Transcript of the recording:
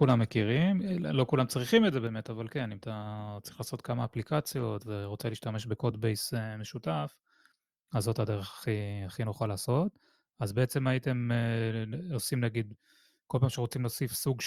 כולם מכירים, אה, לא כולם צריכים את זה באמת, אבל כן, אם אתה צריך לעשות כמה אפליקציות ורוצה להשתמש בקוד בייס אה, משותף, אז זאת הדרך הכי, הכי נוחה לעשות. אז בעצם הייתם uh, עושים נגיד, כל פעם שרוצים להוסיף סוג